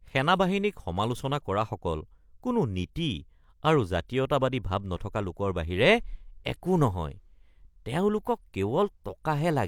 সেনাবাহিনীক সমালোচনা কৰাসকল কোনো নীতি আৰু জাতীয়তাবাদী ভাৱ নথকা লোকৰ বাহিৰে একো নহয়। তেওঁলোকক কেৱল টকাহে